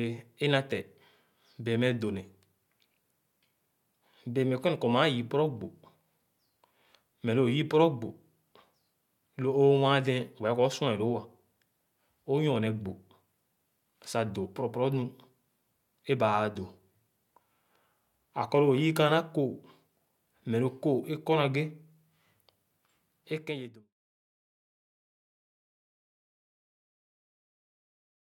é na tẽ bẽẽ meh dò ne bẽẽ meh kɔrne kɔr mãã yii pɔrɔ gbò, lõ õõ wah dɛ̃ɛ̃n, wɛ̃ɛ̃ kɔ. Õ sua lõõ-ã õ nyorne gbò sah dõõ pɔrɔ pɔrɔ nu é baa do Ã kɔ lõõ yii kããnà kooh, meh lõ kooh é kɔrnã ghe é kẽ ye dum le dõõ ne kè ãle ãã dõõ nu dõ sɔ õ nyorne yẽ dõõ.